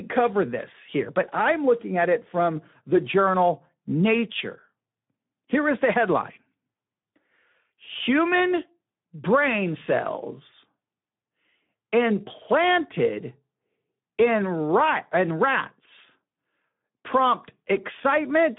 cover this here. But I'm looking at it from the journal Nature. Here is the headline Human brain cells implanted in, rat- in rats prompt excitement